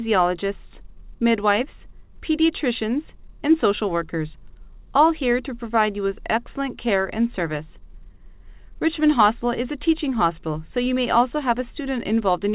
anesthesiologists, midwives, pediatricians, and social workers, all here to provide you with excellent care and service. Richmond Hospital is a teaching hospital, so you may also have a student involved in